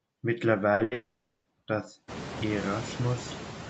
Mittlerweile das Erasmus-Programm